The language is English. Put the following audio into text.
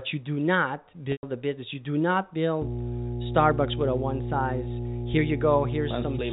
But you do not build a business. You do not build Starbucks with a one size. Here you go. Here's some flavors.